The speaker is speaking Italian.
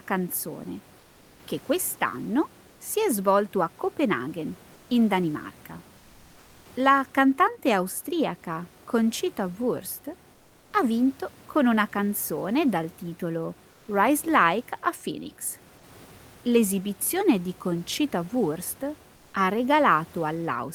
canzone, che quest'anno si è svolto a Copenaghen, in Danimarca. La cantante austriaca Concita Wurst ha vinto con una canzone dal titolo Rise Like a Phoenix. L'esibizione di Concita Wurst ha regalato all'Austria